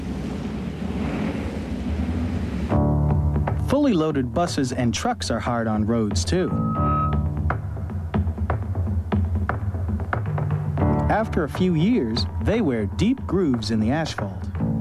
Fully loaded buses and trucks are hard on roads, too. After a few years, they wear deep grooves in the asphalt.